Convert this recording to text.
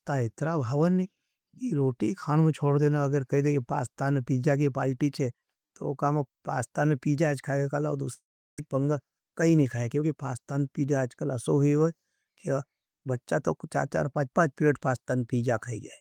है, तरहा भावन नहीं, जी रोटी खाण में छोड़ देना। अगर कहे दे कि पास्ता न पीजा की पालिटी छे, तो वो काम पास्ता न पीजा अच खाई कर लाओ, दूसरी पंग कही न खाई। क्योंकि पास्ता न पीजा अच क खाई कर लाओ, क्योंकि बच्चा तो चार पाँच पेट पास्ता न पीजा खाई कर लाओ।